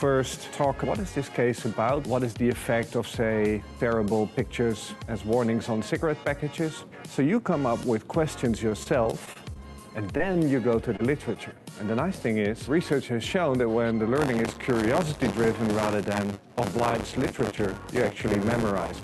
first talk, what is this case about? What is the effect of, say, therapy terrible pictures as warnings on cigarette packages. So you come up with questions yourself and then you go to the literature. And the nice thing is, research has shown that when the learning is curiosity driven rather than obliged literature, you actually memorize more, so